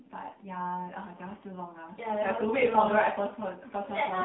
but ya ah that one still long lah have to wait for the right person person first